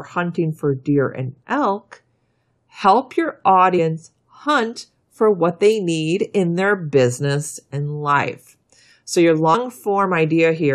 hunting for deer and elk, help your audience hunt for what they need in their business and life. So, your long form idea here